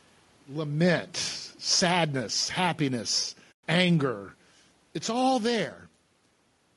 lament, sadness, happiness, anger. It's all there.